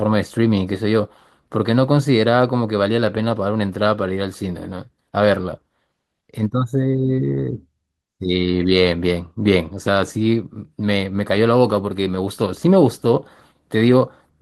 de streaming, qué sé yo, porque no consideraba como que valía la pena pagar una entrada para ir al cine, ¿no? A verla. Entonces, sí, bien, bien, bien. O sea, sí me, me cayó la boca porque me gustó. Sí me gustó, te digo,